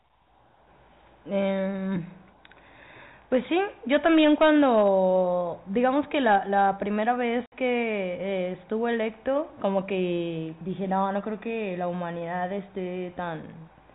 Em, pues sí, yo también cuando, digamos que la, la primera vez que eh, estuvo electo, como que dije, no, no creo que la humanidad esté tan